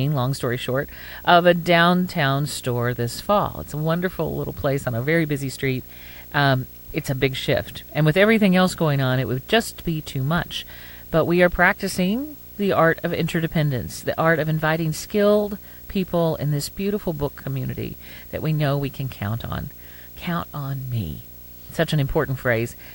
Long story short, of a downtown store this fall. It's a wonderful little place on a very busy street. Um, it's a big shift, and with everything else going on, it would just be too much. But we are practicing the art of interdependence, the art of inviting skilled people in this beautiful book community that we know we can count on. Count on me such an important phrase,